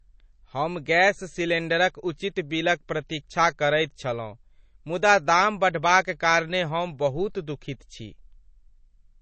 हम गैस सिलेंडरक उचित बिलक प्रतीक्षा करैत छलहुँ, मुदा दाम बढ़बाक कारणेँ हम बहुत दुखित छी।